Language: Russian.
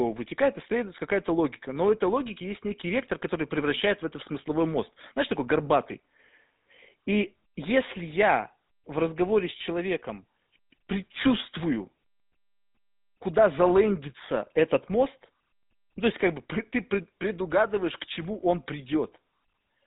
вытекает, и следует какая-то логика. Но у этой логики есть некий вектор, который превращает в это в смысловой мост. Знаешь, такой горбатый. И если я в разговоре с человеком предчувствую, куда залендится этот мост, ну, то есть как бы ты предугадываешь, к чему он придет.